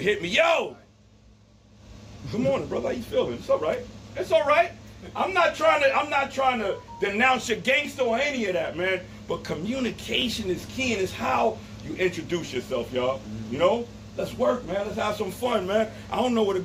hit me, yo. Good morning, brother. How you feeling? It's all right. It's all right. I'm not trying to. I'm not trying to denounce your gangster or any of that, man. But communication is key, and it's how you introduce yourself, y'all. You know. Let's work, man. Let's have some fun, man. I don't know where to